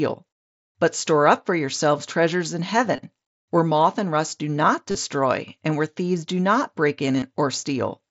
steal, but store up for yourselves treasures in heaven where moth and rust do not destroy and where thieves do not break in or steal.